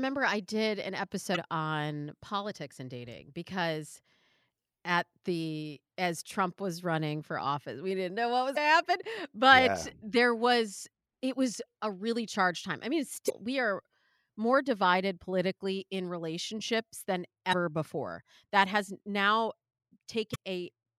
remember I did an episode on politics and dating because at the as Trump was running for office. We didn't know what was to happen, but yeah. there was it was a really charged time. I mean, still we are more divided politically in relationships than ever before. That has now taken a